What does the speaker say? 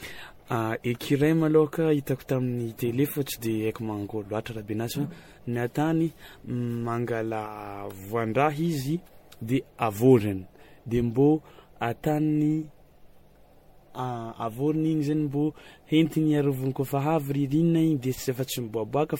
Ecureuil malôhaka hitako tamin'ny tele fô tsy de haiko magnakôry loatra rahabenazy fa ny atany mangala voan-draha izy de avôriny de mbô ataniny avôriny igny zany mbô hentiny iarôvany kaofa avy ririinina igny de ts- efa tsy miboàboàka